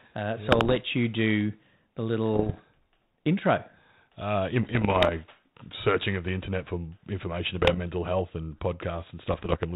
uh, so I'll let you do the little intro. Uh, in, in my searching of the internet for information about mental health and podcasts and stuff that I can